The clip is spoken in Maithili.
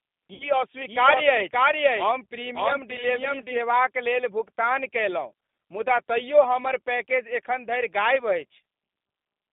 अस्वीकार्य अछि! हम प्रीमियम डिलीवरी सेवाक लेल भुगतान कयलहुँ, मुदा तैयो हमर पैकेज एखन धरि गायब अछि!